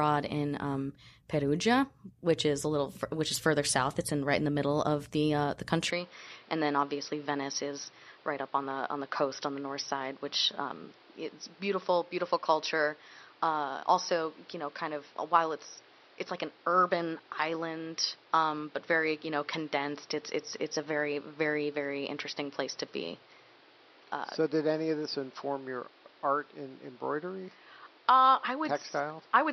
abroad in um, Perugia, which is a little, f- which is further south. It's in right in the middle of the uh, the country, and then obviously Venice is right up on the on the coast on the north side, which um, it's beautiful, beautiful culture. Uh, also, you know, kind of while it's it's like an urban island, um, but very you know condensed. It's it's it's a very very very interesting place to be. Uh, so, did any of this inform your art in embroidery? Uh, I would textiles. I would